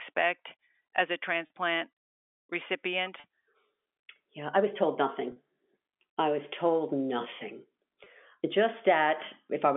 expect as a transplant recipient? Yeah, I was told nothing. I was told nothing. Just that if I